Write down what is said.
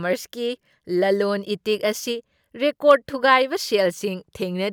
ꯀꯃꯔꯁꯀꯤ ꯂꯂꯣꯟ ꯏꯇꯤꯛ ꯑꯁꯤ ꯔꯦꯀꯣꯔꯗ ꯊꯨꯒꯥꯏꯕ ꯁꯦꯜꯁꯤꯡ ꯊꯦꯡꯅꯔꯤ꯫